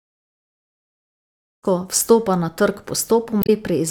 se proizvaja maloserijsko, vstopa na trg postopoma, pri